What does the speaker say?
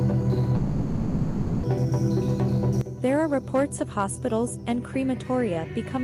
There are reports of hospitals and crematoria becoming